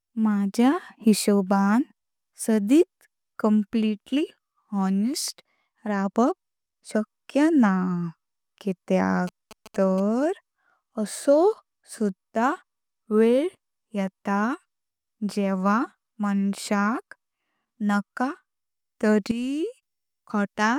माझ्या हिशोबान सालित कम्प्लीटली हॉनिस्ट रावप शाक्य ना कित्याक तर असो सुध्दा वेळ येता जेवा मनशाक नाका तरी खोटा